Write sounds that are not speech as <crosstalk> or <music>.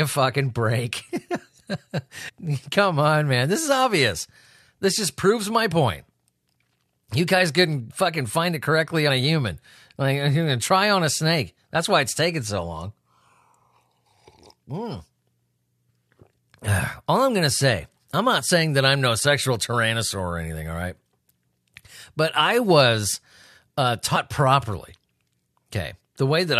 a fucking break. <laughs> <laughs> Come on, man. This is obvious. This just proves my point. You guys couldn't fucking find it correctly on a human. Like you're gonna try on a snake. That's why it's taken so long. Mm. All I'm gonna say, I'm not saying that I'm no sexual tyrannosaur or anything, all right? But I was uh, taught properly. Okay. The way that